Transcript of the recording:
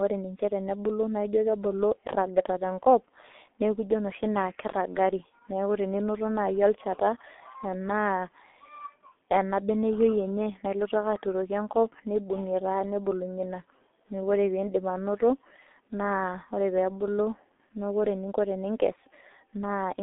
ore ninche tenebulu naaijo kebulu eirragita tenkop neeku ijo noshi naa keirragari. Neaku tininoto nai olcheta anaa ena beneyoi enye naailotu ake aturoki enkop neibung'ie taa nebulunye ina. Neaku ore piindip anoto naa ore peebulu neaku ore eninko teninkes naa